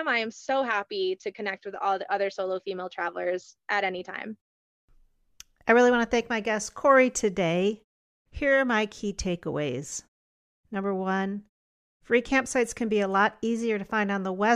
I am so happy to connect with all the other solo female travelers at any time. I really want to thank my guest, Corey, today. Here are my key takeaways. Number one, free campsites can be a lot easier to find on the West